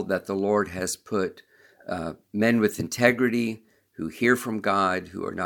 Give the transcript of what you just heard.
that the Lord has put uh, men with integrity who hear from God, who are not